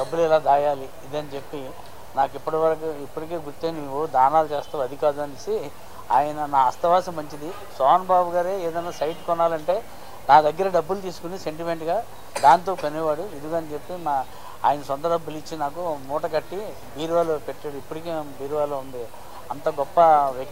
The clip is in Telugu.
డబ్బులు ఇలా దాయాలి ఇదని చెప్పి నాకు ఇప్పటివరకు ఇప్పటికే గుర్తే నువ్వు దానాలు చేస్తావు అది కాదు అనేసి ఆయన నా అస్తవాసం మంచిది సోహన్ బాబు గారే ఏదైనా సైట్ కొనాలంటే నా దగ్గర డబ్బులు తీసుకుని సెంటిమెంట్గా దాంతో కొనేవాడు ఇదిగని చెప్పి మా ఆయన సొంత డబ్బులు ఇచ్చి నాకు మూట కట్టి బీరువాలో పెట్టాడు ఇప్పటికే బీరువాలో ఉంది అంత గొప్ప వ్యక్తి